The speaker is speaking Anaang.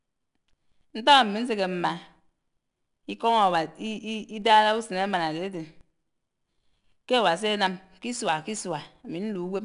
Ñtak ámi ñséké mmá íkóm ídárá usen émáná adé ádèdè kè Áwásí ánám kísuà kísuà àmi ñl'uwem